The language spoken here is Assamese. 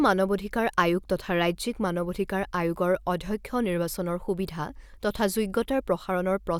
মানৱ অধিকাৰ আয়োগ তথা ৰাজ্যিক মানৱ অধিকাৰ আয়োগৰ অধ্যক্ষ নিৰ্বাচনৰ সুবিধা তথা যোগ্যতাৰ প্ৰসাৰণৰ